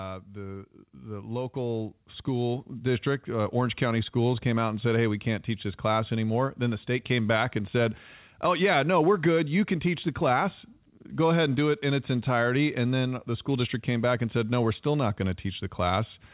Uh, the the local school district, uh, Orange County Schools, came out and said, "Hey, we can't teach this class anymore." Then the state came back and said, "Oh yeah, no, we're good. You can teach the class. Go ahead and do it in its entirety." And then the school district came back and said, "No, we're still not going to teach the class."